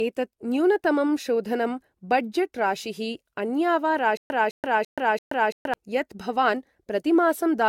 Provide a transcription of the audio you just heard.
एतत् न्यूनतमं शोधनं, बड्जट् राशिः, अन्या वा राशिः यत् भवान् प्रतिमासं